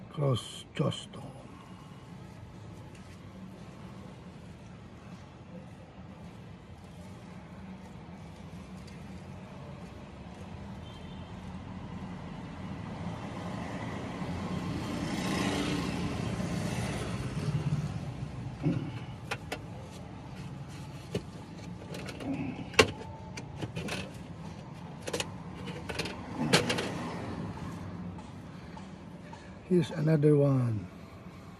Cross Chosto here's another one